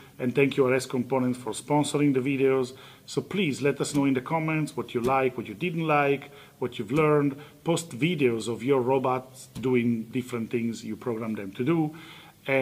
and thank you RS Components for sponsoring the videos. So please let us know in the comments what you like, what you didn't like, what you've learned. Post videos of your robots doing different things you program them to do